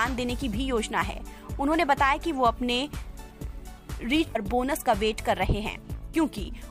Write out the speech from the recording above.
दान देने की भी योजना है उन्होंने बताया कि वो अपने और बोनस का वेट कर रहे हैं क्योंकि